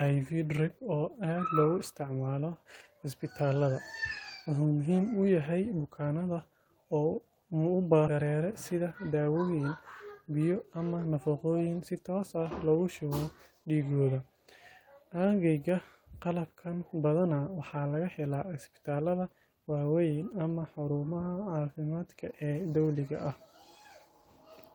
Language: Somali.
IV drip oo aad loogu isticmaalo isbitaallada. Wuxuu muhiim u yahay bukaanada u baahan dareere sida daawooyin, biyo ama nafaqooyin si toos ah loogu shubo dhiiggooda. Aaggayga, qalabkan badanaa waxa laga helaa isbitaallada waaweyn ama xarumaha caafimaadka ee dowliga ah.